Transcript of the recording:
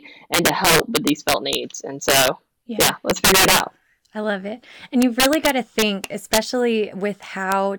and to help with these felt needs. And so yeah, yeah let's figure it out. I love it. And you've really got to think, especially with how